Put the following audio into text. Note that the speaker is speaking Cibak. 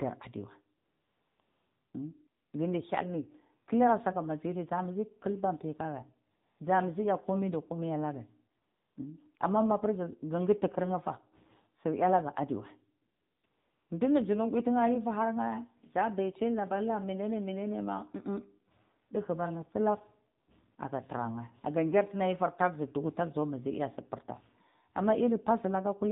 tuwa, hyel nkusi basiyedo wara sakabibiji kita bihihaka sa bisa a kameda kome laka amma bahr kodu kiryi fa su alaka duwa durwa su muava uwu tiye evi harkye umm duhubarkye trakye kirti ni sutuku dar sa bisi ati birta aba ilv basilakani